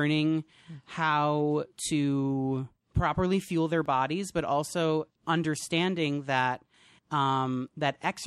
learning how to properly fuel their bodies but also understanding that um, that